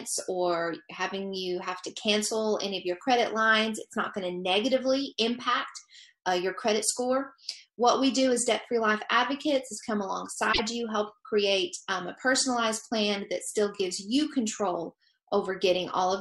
or having you have to cancel any of your credit lines. It's not going to negatively impact uh, your credit score. What we do as Debt Free Life Advocates is come alongside you, help create um, a personalized plan that still gives you control over getting all of